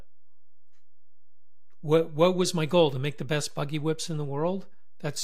what what was my goal to make the best buggy whips in the world? That's